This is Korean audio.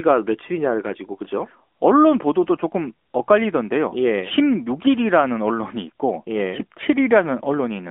며칠이냐를 가지고 그죠? 언론 보도도 조금 엇갈리던데요. 예. 16일이라는 언론이 있고 예. 17일이라는 언론이